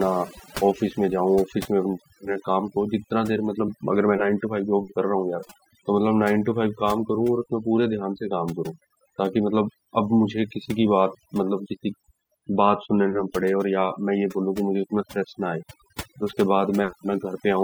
office में जाऊँ office में अपने काम को जितना देर मतलब अगर मैं नाइन टू फाइव जॉब कर रहा हूँ यार तो मतलब नाइन टू फाइव काम करूँ और उसमें पूरे ध्यान से काम करूँ ताकि मतलब अब मुझे किसी की बात मतलब किसी बात सुनने ना पड़े और या मैं ये बोलूँ कि मुझे उतना स्ट्रेस ना आए फिर उसके बाद मैं अपना घर पे आऊँ